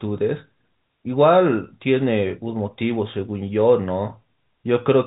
similitudes. Igual tiene un motivo, según yo, ¿no? Yo creo